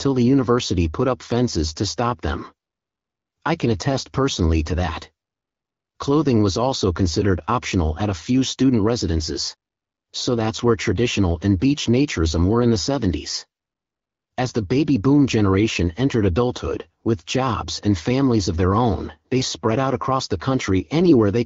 the university put up fences to stop them. I can attest personally to that. Clothing was also considered optional at a few student residences. So that's where traditional and beach naturism were in the 70s. As the baby boom generation entered adulthood, with jobs and families of their own, they spread out across the country anywhere they